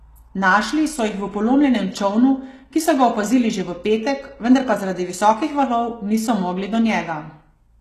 Našli so jih v polomljenem čolnu, ki so ga opazili že v petek, vendar pa zaradi visokih valov niso mogli do njega.